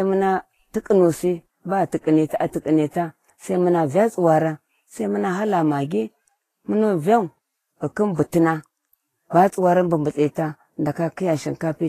muna tikkinusi baghi tikkiniya sa muna vya tsuwara sai muna hala maggi, muna vyau khi butina ba tsuwari mbumbulhta ghi ndaka khiya shinkapi